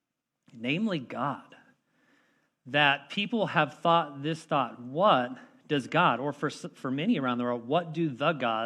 namely God, that people have thought this thought what does God, or for, for many around the world, what do the gods